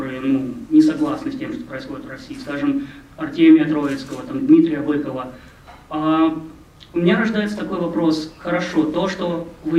ну, не согласны с тем, что происходит в России, скажем, Артемия Троицкого, там, Дмитрия Быкова, а, у меня рождается такой вопрос. Хорошо, то, что вы